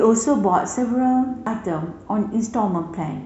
also bought several item on installment plan